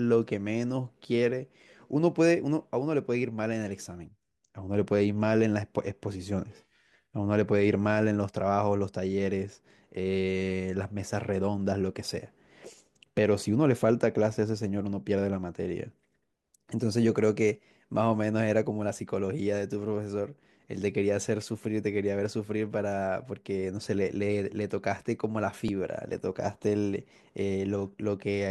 lo que menos quiere, uno puede, uno, a uno le puede ir mal en el examen, a uno le puede ir mal en las expo- exposiciones, a uno le puede ir mal en los trabajos, los talleres, eh, las mesas redondas, lo que sea. Pero si uno le falta clase a ese señor, uno pierde la materia. Entonces yo creo que más o menos era como la psicología de tu profesor. Él te quería hacer sufrir, te quería ver sufrir para, porque, no sé, le, le- le tocaste como la fibra, le tocaste el, eh, lo, lo que a